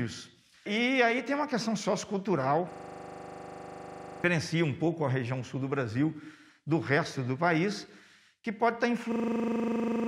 filhos. E aí tem uma questão sociocultural, diferencia um pouco a região sul do Brasil do resto do país, que pode estar